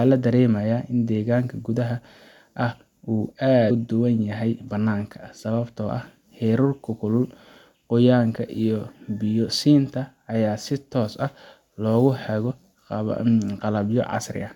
la dareemayaa in deegaanka gudaha ah uu aad duwan yahay banaanka sababtoo ah heerkulka, qoyaan iyo biyo siinta ayaa si toos ah loogu hago qalabyo casri ah.